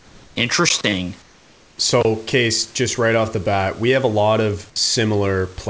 Interesting. So, Case, just right off the bat, we have a lot of similar